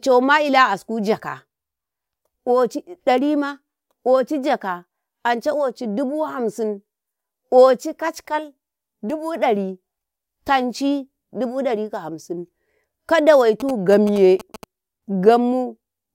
cawan ma ila a asku jaka oci kackal dubu ɗari, tauci dubu ɗarika hamsin ka dawaitu gamye, gammu